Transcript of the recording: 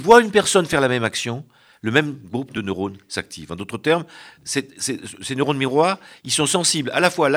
voit une personne faire la même action, le même groupe de neurones s'active. En d'autres termes, ces, neurones miroirs, ils sont sensibles à la fois à